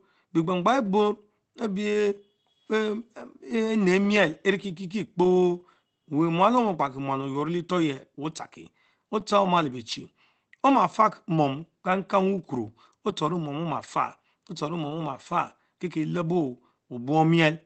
be gbanggbang eborn ebie ene miel eneki kieki kpo, wee malom on kpakimiel oynoro letorych weh ehh Otsharki, Otshare omale beechie oma famom kang kang ukuro, Etshoro mom mom oma fah, keken elebor obuong Oma fa, otshoro miel,